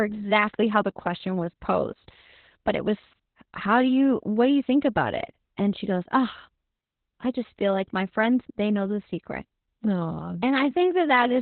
exactly how the question was posed, but it was, How do you, what do you think about it? And she goes, Ah, oh, I just feel like my friends, they know the secret. Aww. And I think that that is